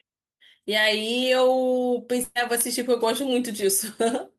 E aí eu pensei, ah, vou assistir porque eu gosto muito disso.